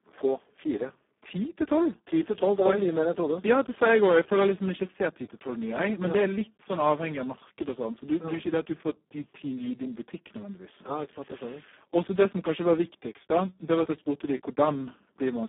Få. Fire. Ti til tolv? Ti til tolv, Det var mye mer enn jeg trodde. Ja, det sier jeg òg. Jeg føler liksom ikke ser ti til tolv nye, jeg. Men ja. det er litt sånn avhengig av markedet og sånn. Så du, ja. det ikke det at du får de ti nye i din butikk nødvendigvis. Ja, ikke sant, jeg skjønner. Også det som kanskje var viktigst, da, det var at jeg spurte de hvordan blir man